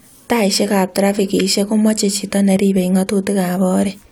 Taishek ab trafikishek komache chito niripei ngatukik ab oret